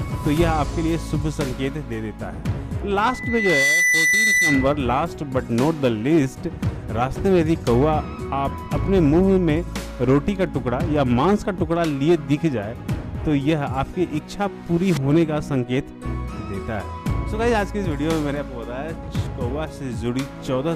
तो यह आपके लिए शुभ संकेत दे देता है लास्ट में जो है fourteen number last but not the least रास्ते में यदि कौआ आप अपने मुंह में रोटी का टुकड़ा या मांस का टुकड़ा लिए दिख जाए तो यह आपकी इच्छा पूरी होने का संकेत देता है सो so आज के इस वीडियो में मैंने आपको बताया कौआ से जुड़ी चौदह